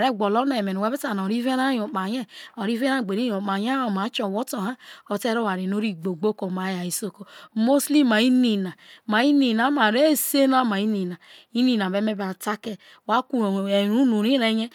ma ini na ma ini na ma ro ese na wha ku erro unu ria rie